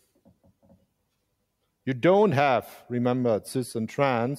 You don't have, remember, cis and trans,